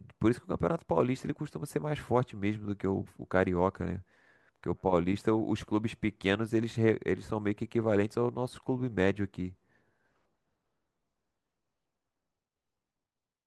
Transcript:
Por isso que o Campeonato Paulista ele costuma ser mais forte mesmo do que o, o Carioca, né? Porque o Paulista, o- os clubes pequenos, eles, re- eles são meio que equivalentes ao nosso clube médio aqui.